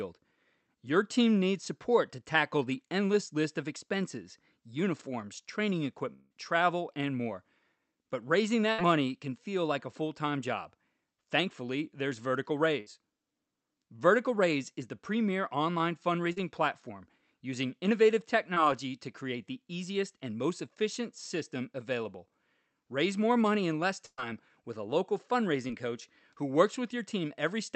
Your team needs support to tackle the endless list of expenses uniforms, training equipment, travel, and more. But raising that money can feel like a full time job. Thankfully, there's Vertical Raise. Vertical Raise is the premier online fundraising platform using innovative technology to create the easiest and most efficient system available. Raise more money in less time with a local fundraising coach who works with your team every step